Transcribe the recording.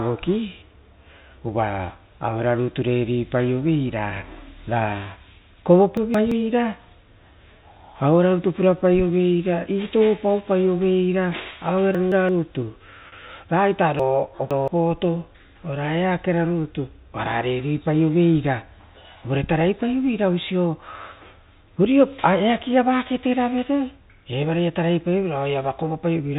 voki uva koropaiovera auero rutu vatatopo paioveira. aura utu purapaio vera opoo paupaiovera, auera rutu raita ro opooto ora eakera rutu oara vata topo paioveira, uvare tarai paiovera oisia eakeaia vakeeravere, oia tarai paio veira, oaia kovopaio vera